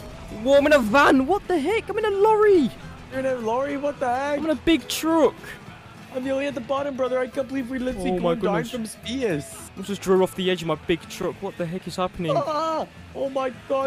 I'm in a van. What the heck? I'm in a lorry. You're in a lorry? What the heck? I'm in a big truck. I'm nearly at the bottom, brother. I can't believe we literally oh died from spears. I just drew off the edge of my big truck. What the heck is happening? Ah! Oh my gosh,